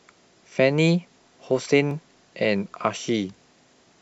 Fannie Hosea and Alcee